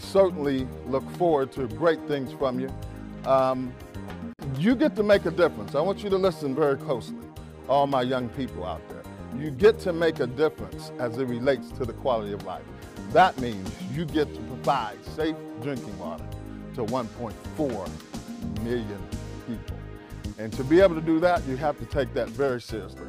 certainly look forward to great things from you. Um, you get to make a difference. I want you to listen very closely, all my young people out there. You get to make a difference as it relates to the quality of life. That means you get to provide safe drinking water to 1.4 million people. And to be able to do that, you have to take that very seriously.